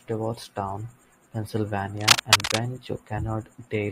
Stewartstown, Pennsylvania and went to Kennard-Dale